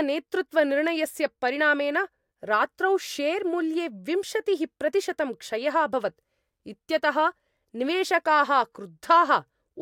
अधमनेतृत्वनिर्णयस्य परिणामेन रात्रौ शेर् मूल्ये विंशतिः प्रतिशतं क्षयः अभवत् इत्यतः निवेशकाः क्रुद्धाः,